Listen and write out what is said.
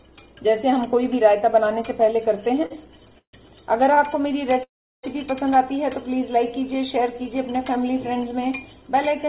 जैसे हम कोई भी रायता बनाने से पहले करते हैं अगर आपको मेरी रेसिपी पसंद आती है तो प्लीज लाइक कीजिए शेयर कीजिए अपने फैमिली फ्रेंड्स में बेल आइकन